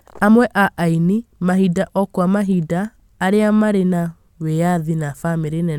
amwe a aini, mahinda o kwa mahinda arĩa marĩ na wĩathi na bamĩrĩ